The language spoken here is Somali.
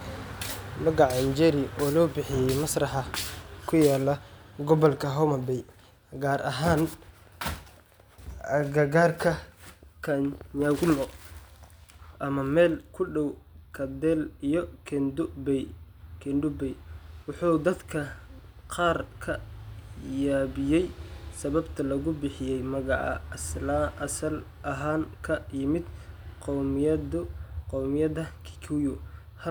Magacan jeeri oo lobixiye masraxa kuyalah gobolka homabay Gaar ahaan agagarka kan nyangulo amah mesha meel kudow kundobey waxu dadka qaarka yabiyay kobta lagubixiyey magaca asal ahaan kayimet qomieyada kikuyo